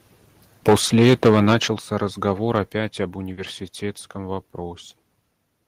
После этого начался разговор опять об университетском вопросе.